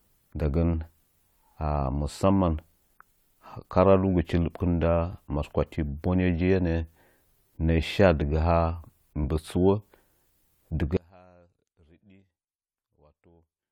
ndəngən ah musaman karadugɨchi lɨɓkɨn nda maskula ti bonejen nəgənkɨn ndə shaa dɨgaa mbətsuwo dɨgaa rɨɗi wato